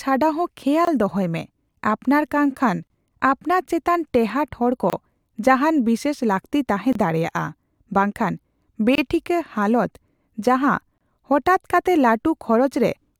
ᱪᱷᱟᱰᱟ ᱦᱚᱸ, ᱠᱷᱮᱭᱟᱞ ᱫᱚᱦᱚᱠᱟᱢ ᱡᱮ, ᱟᱯᱱᱟᱨ ᱠᱟᱝᱠᱷᱟᱱ ᱟᱯᱱᱟᱨ ᱪᱮᱛᱟᱱ ᱴᱮᱦᱟᱸᱴ ᱦᱚᱲᱠᱚ ᱡᱟᱦᱟᱸᱱ ᱵᱤᱥᱮᱥ ᱞᱟᱹᱠᱛᱤ ᱛᱟᱦᱮᱸ ᱫᱟᱲᱮᱭᱟᱜᱼᱟ ᱵᱟᱝᱠᱷᱟᱱ ᱵᱮᱼᱴᱷᱤᱠᱟᱹ ᱦᱟᱞᱚᱛ ᱡᱟᱦᱟᱸ ᱦᱚᱴᱟᱛ ᱠᱟᱛᱮ ᱞᱟᱹᱴᱩ ᱠᱷᱚᱨᱚᱪ ᱨᱮ